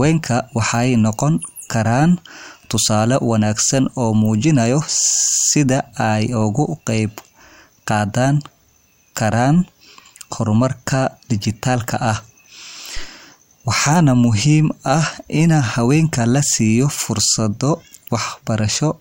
haweenka waxay noqon karaan tusaale wanaagsan oo muujinaya sida ay uga qeyb qaadan karaan horumarka dhijitaalka ah. Waxaa muhiim ah in haweenka la siiyo fursado